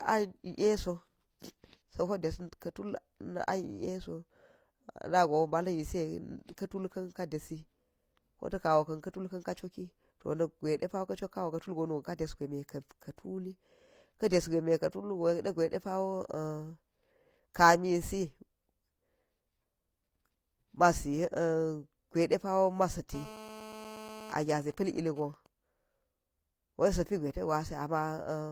kadeshi kunie de pawo tul ne da̱u a tul ni da̱ sogo ni knigegwo mbalin poyima destiwul ka̱ tul ie so spoo deswul nn’an it so, dago ba̱llin yise ka̱ tul ka̱ ka desi kota̱ kawo ka̱ ka̱ tul ka̱ dese to ngwe depawo ka̱ cola kawo gu ka̱ tul go nu ka̱n a desgweme ka̱ tuli, ka̱ desgweme ka̱ tui, ka̱ tulwu gwo yek degwe de pawo kami si mazi gwedepa̱ wo ma ziti gyazi pil ilgwon wai spi gwete gwasi ama.